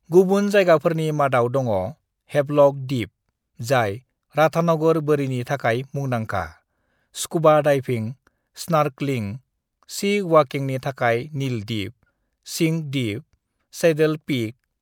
"गुबुन जायगाफोरनि मादाव दङ हेबलक दिप, जाय राधानगर बोरिनि थाखाय मुंदांखा, स्कूबा डाइभिं/स्नर्कलिं/सी वॉकिंनि थाखाय नील दिप, सिंक दिप, सैडल पीक,